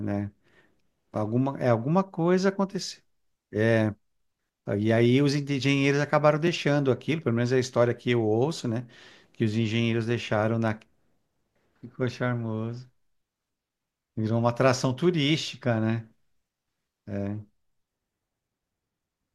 né? Alguma, é, alguma coisa aconteceu. E aí os engenheiros acabaram deixando aquilo, pelo menos é a história que eu ouço, né? Que os engenheiros deixaram na... Ficou charmoso. Virou uma atração turística, né? É,